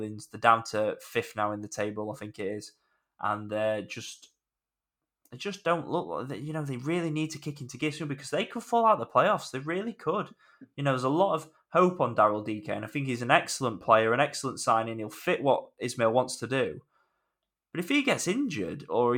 They're down to fifth now in the table, I think it is, and they're just they just don't look like You know, they really need to kick into gear soon because they could fall out the playoffs. They really could. You know, there's a lot of hope on Daryl Dike, and I think he's an excellent player, an excellent signing. He'll fit what Ismaël wants to do. But if he gets injured or he